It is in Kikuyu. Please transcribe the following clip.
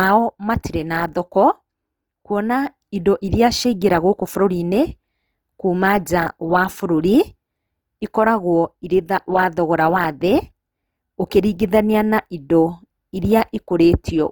mao matirĩ na thoko, kuona indo iria ciaingĩra gũkũ bũrũri-inĩ kuma nja wa bũrũri, ikoragwo irĩ wa thogora wa thĩ ũkĩringĩthania na indo iria ikũrĩtio